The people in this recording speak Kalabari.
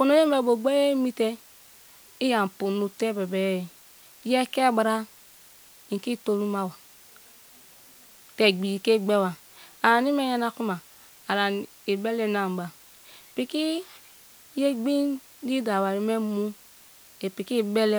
pono ye me bu gberièemi te̱ i ani pono te bebe ye eke bra inke itolu maba te igbigi ke igbe ba. A ane me yana kuma ibele lamba, piki ye gbin diri dawa wari me mu epiki ibele